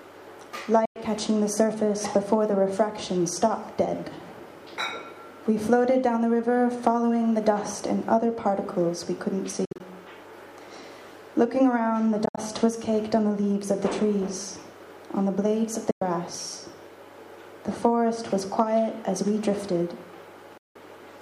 light catching the surface before the refraction stopped dead. We floated down the river, following the dust and other particles we couldn't see. Looking around, the dust was caked on the leaves of the trees, on the blades of the grass. The forest was quiet as we drifted.